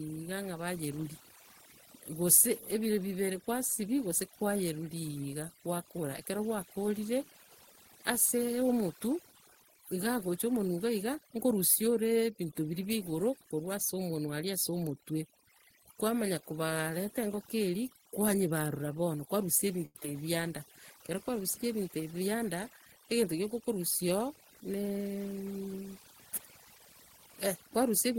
igaaa ing'a, bayeruria, gose ebire bibere, kwasibia gose kwayeruria iiga, gwakora. Ekero gwakorire, ase omotwe, iga gocha omonwe iga iga, ngorusiore ebinto biri bia igoro korwa ase omonwe aria ase omotwe. Kwamanya koba- reta engoko eria kwanyebarora bono, kwarusia ebinto ibio bia enda, ekero kwarusirie ebinto bia enda, engento gioka okorusia ororo ne msch, ehe kwarusia